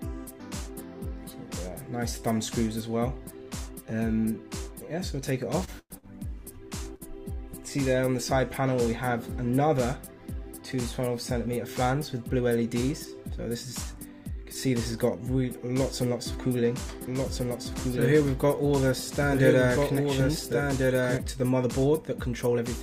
So, uh, nice thumb screws as well. Um, yeah, so we take it off see there on the side panel we have another two centimeter flange with blue LEDs. So this is, you can see this has got lots and lots of cooling. So here we've got all the standard uh, connections that connect to the motherboard that control everything